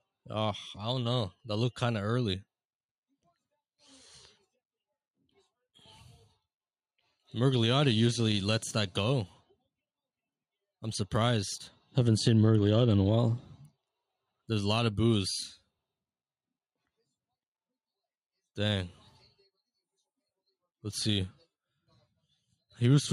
Oh, I don't know. That looked kind of early. Miragliotta usually lets that go. I'm surprised. Haven't seen Miragliotta in a while. There's a lot of boos. Dang. Let's see. He was